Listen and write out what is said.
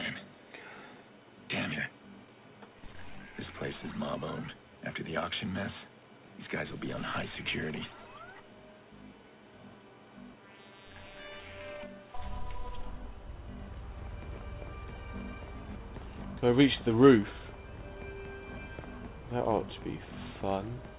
van. Damn here. This place is mob-owned after the auction mess. These guys will be on high security. I reached the roof. That ought to be fun.